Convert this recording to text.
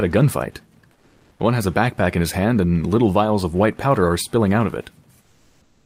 a gunfight. One has a backpack in his hand and little vials of white powder are spilling out of it.